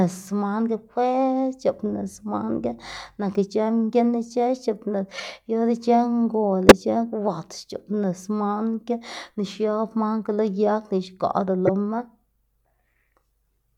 man ki fuer xc̲h̲oꞌbnis man ki nak ic̲h̲ë mginn ic̲h̲ë xc̲h̲oꞌbnis yor ic̲h̲ë ngol ic̲h̲ë wat xc̲h̲oꞌbnis man ki xiab man ki lo yag nike xgaꞌda loma.